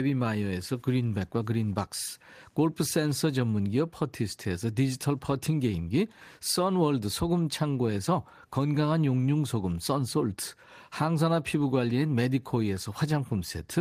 데비마이어에서 그린백과 그린박스, 골프 센서 전문 기업 퍼티스트에서 디지털 퍼팅 게임기, 선월드 소금 창고에서 건강한 용융 소금 선솔트 항산화 피부 관리엔 메디코이에서 화장품 세트,